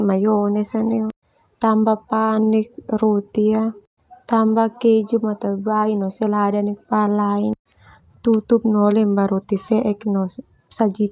mayones tambah pan neu roti tambah keju matabai no salada beu pa lain tutup no lembar roti feek no sajikan.